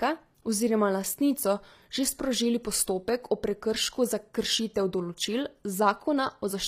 oziroma lastnico že sprožili postopek o prekršku za kršitev določil Zakona o